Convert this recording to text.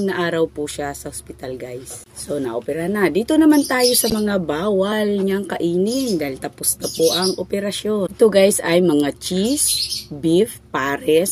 na araw po siya sa hospital guys. So, naopera na. Dito naman tayo sa mga bawal niyang kainin dahil tapos na po ang operasyon. Ito guys ay mga cheese, beef, pares,